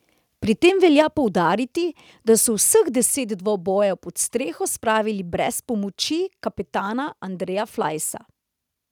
Pri tem velja poudariti, da so vseh deset dvobojev pod streho spravili brez pomoči kapetana Andreja Flajsa.